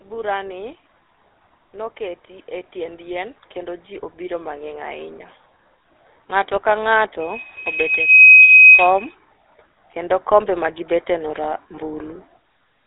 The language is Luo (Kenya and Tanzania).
burani noketi e tiend yien kendo ji obiro mang'eny ahinya. Ng'ato ka ng'ato obet e kom kendo kombe magibeteno rambulu.